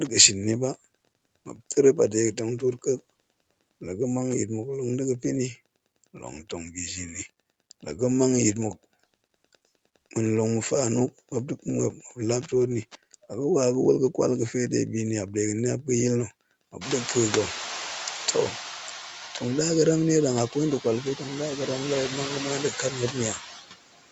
ga̱ shin ni ba, muop tarep a ga̱tong tuot kek, laga̱ mang yit muk long da̱ ga̱ pa̱ni long tong biji nni, ga̱ mang yit muk ma̱nlong ma̱faan muk ga̱ pa̱ muop, muop lap la ga̱ wa ga̱wul de kwap bi niap, yil muop dek pue ga̱ toh, tong da ga̱ rang nierang a kwai nda̱ kawal pe tong da ga̱ da̱ nni yit a?